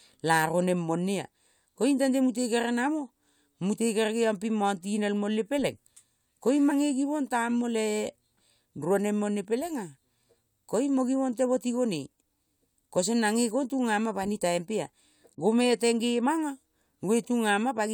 la roneng monea. Koiung tente mute kere namo mute kere giong ping mang tinel mole peleng koiung mange givong tam mo le roneng mone pelenga koiung mo givong temo ti gonie. Kosong nange kong nange kong tunga ma pani taimpea. Gome teng ge manga ngoe tongama pangi